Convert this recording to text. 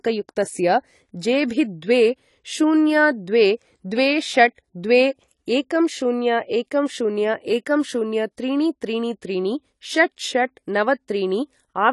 जन्मदिनाङ्कयुक्तस्य जेभिद्वे शून्य द्वे द्वे षट् द्वे एकं शून्य एकं शून्य एकं शून्य त्रीणि त्रीणि त्रीणि षट् षट् नव त्रीणि